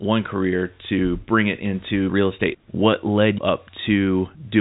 one career to bring it into real estate. What led up to